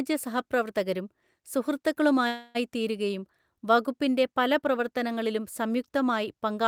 സഹപ്രവർത്തകരും സുഹൃത്തുക്കളുമായിത്തീരുകയും വകുപ്പിന്റെ പല പ്രവർത്തനങ്ങളിലും സംയുക്തമായി